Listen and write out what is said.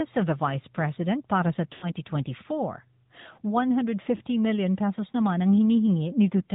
of the Vice President para sa 2024. 150 million pesos naman ang hinihingi ni